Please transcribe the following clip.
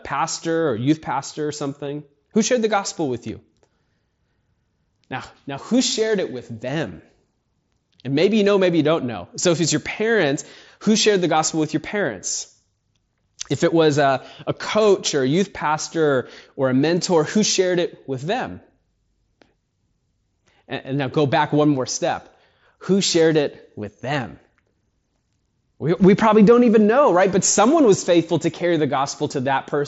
pastor or youth pastor or something? Who shared the gospel with you? Now, now who shared it with them? And maybe you know, maybe you don't know. So if it's your parents, who shared the gospel with your parents? If it was a, a coach or a youth pastor or a mentor, who shared it with them? And, and now go back one more step. Who shared it with them? We, we probably don't even know, right? But someone was faithful to carry the gospel to that